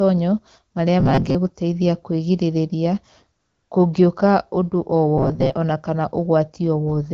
matonyo marĩa mangĩgũteithia kwĩrigĩrĩria kũngiũka ũndũ kana ũgwatĩ o wothe.